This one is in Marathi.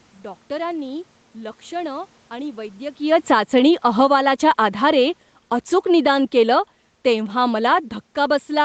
डॉक्टरांनी लक्षणं आणि वैद्यकीय चाचणी अहवालाच्या आधारे अचूक निदान केलं तेव्हा मला धक्का बसला!